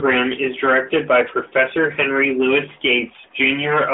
program is directed by Professor Henry Louis Gates, Junior of